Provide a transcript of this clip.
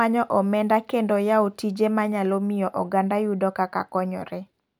manyo omeda kendo yawo tije manyalo miyo oganda yudo kaka konyore.